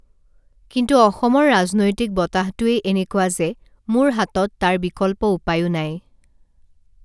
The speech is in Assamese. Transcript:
কিন্তু অসমৰ ৰাজনৈতিক বতাহটোৱেই এনেকুৱা যে মোৰ হাতত তাৰ বিকল্প উপায়ো নাই